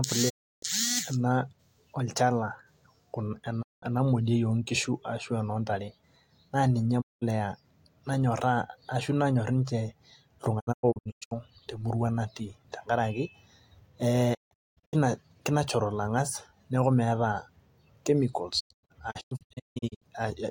puliya ena olchala ena modiei onkishu ashu enontare naa ninye empuliya nanyorra ashu nanyorr ninche iltung'anak ounisho temurua natii tenkaraki eh, ki natural ang'as neku meeta chemicals ashu any